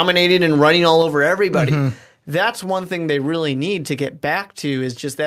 dominating and running all over everybody. Mm-hmm. That's one thing they really need to get back to is just that